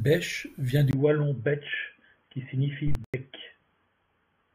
Bêche vient du wallon bètche qui signifie bec.